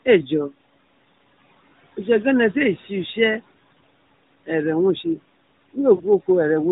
a yo oritse gin one te a tse utse ore wo ga oko ere wo